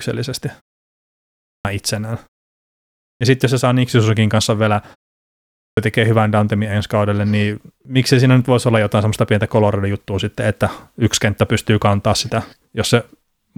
hyökkäyksellisesti itsenään. Ja sitten jos se saa Nixusukin kanssa vielä, tekemään hyvän Dantemin ensi kaudelle, niin miksi siinä nyt voisi olla jotain semmoista pientä kolorilla juttua sitten, että yksi kenttä pystyy kantaa sitä, jos se